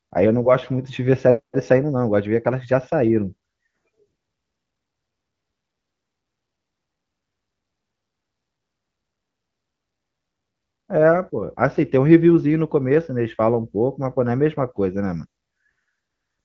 Aí eu não gosto muito de ver série saindo, não. Eu gosto de ver aquelas que já saíram. É, pô. Assim, tem um reviewzinho no começo, né? Eles falam um pouco, mas pô, não é a mesma coisa, né, mano?